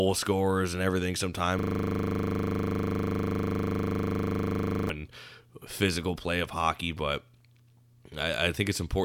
scorers and everything sometimes and physical play of hockey, but I, I, think it's important